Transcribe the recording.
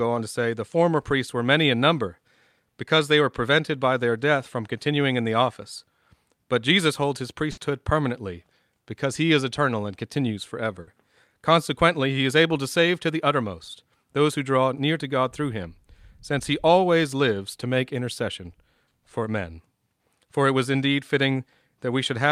go on to say the former priests were many in number because they were prevented by their death from continuing in the office. But Jesus holds his priesthood permanently because he is eternal and continues forever. Consequently, he is able to save to the uttermost those who draw near to God through him, since he always lives to make intercession for men. For it was indeed fitting that we should have